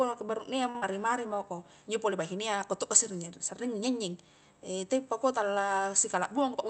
kodong buruknea mari-mari mako, injo pole bahinea akokto gassing sarringngi nyengnyeng, tekpakua tala la sikalakbuang